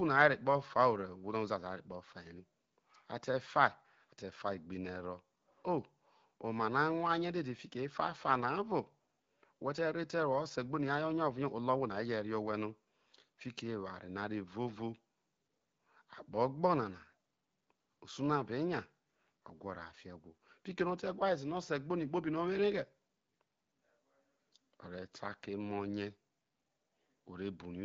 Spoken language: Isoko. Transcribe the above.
no a re ro̱ ekpo fa rro uzu azo a rro ro okpo fa ere a te far a te fai gbin ero oh omano a nwa rie dede fiki efafa na ovo whe te̱ rro etee woho ose gboni me hayo oni ovo rie ohro ohwo na re je̱ re owhe̱ no fiki eware no̱ a re vovo akpo ogbo nana usu no̱ a benya o̱ wha oraha fiho ewho fiki ere o te whae ze no̱ o̱ se gboni kpobi no o wo areghe o re ta ke emo rie o rebru rai